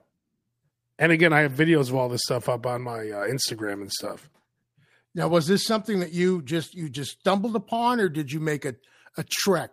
And again, I have videos of all this stuff up on my uh, Instagram and stuff. Now, was this something that you just you just stumbled upon, or did you make a a trek?